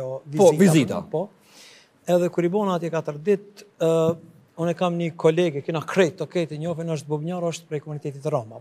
ajo vizita. Po, vizita. Po, edhe kër i bona atje 4 ditë, uh, unë e kam një kolege, kina krejt okej, okay, të njofën është bubënjarë, është prej komunitetit Roma,